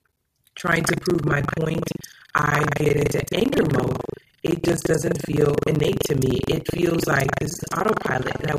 trying to prove my point, I get into anger mode. It just doesn't feel innate to me. It feels like this is autopilot and I